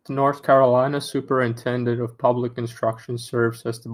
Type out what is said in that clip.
The North Carolina Superintendent of Public Instruction serves as the